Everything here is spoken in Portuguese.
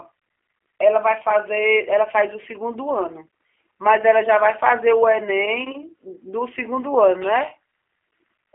ela vai fazer ela faz o segundo ano, mas ela já vai fazer o Enem do segundo ano, né.